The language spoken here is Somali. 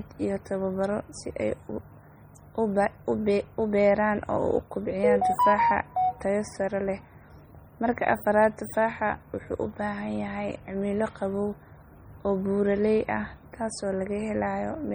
iyo towabaro uberaan uu kubciyaan tufaxa teyo sare leh. marka afarad tufaxa wuxu ubahanyhy cimilo qawow oo burale aah taas oo lagahelayo